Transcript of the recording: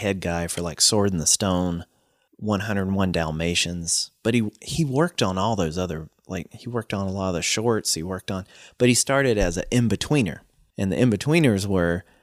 head guy for like Sword in the Stone 101 Dalmatians, but he he worked on all those other like he worked on a lot of the shorts. He worked on, but he started as an in betweener, and the in betweeners were